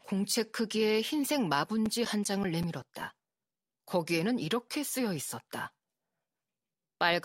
공채 크기의 흰색 마분지 한 장을 내밀었다. 거기에는 이렇게 쓰여 있었다.